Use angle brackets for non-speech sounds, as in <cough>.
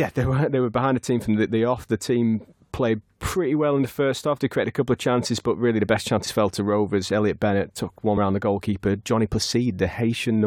yeah, they were <laughs> they were behind the team from the, the off. The team played pretty well in the first half. They created a couple of chances, but really the best chances fell to Rovers. Elliot Bennett took one round the goalkeeper. Johnny Placide, the Haitian